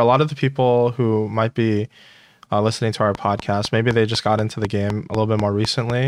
a lot of the people who might be uh, listening to our podcast, maybe they just got into the game a little bit more recently.